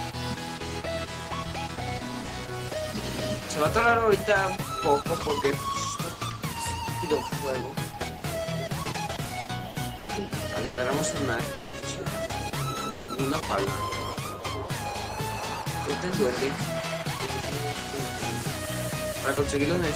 se va a tardar ahorita un poco porque pido pues, fuego. Agarramos un Y una pala. Este es Para conseguirlo